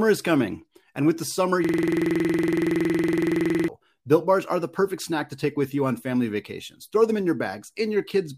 is coming, and with the summer, Built bars are the perfect snack to take with you on family vacations. Throw them in your bags, in your kids'